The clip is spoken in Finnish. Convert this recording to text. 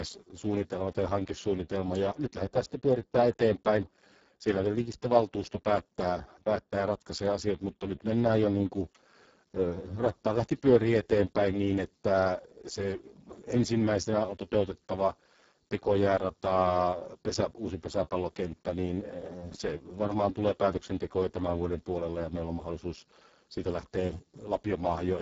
kokonaissuunnitelma tai hankesuunnitelma ja nyt lähdetään sitten pyörittämään eteenpäin. Siellä tietenkin sitten valtuusto päättää, päättää ja ratkaisee asiat, mutta nyt mennään jo niin kuin rattaan lähti pyörii eteenpäin niin, että se ensimmäisenä on toteutettava tekojäärata, pesä, uusi pesäpallokenttä, niin se varmaan tulee päätöksentekoja tämän vuoden puolella ja meillä on mahdollisuus siitä lähteä Lapiomaahan jo